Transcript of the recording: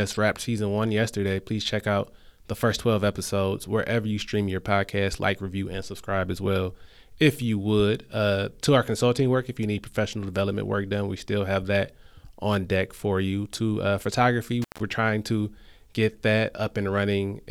just wrapped season one yesterday. Please check out the first 12 episodes wherever you stream your podcast. Like, review, and subscribe as well if you would. Uh, to our consulting work, if you need professional development work done, we still have that on deck for you. To uh, photography, were trying to get that up and running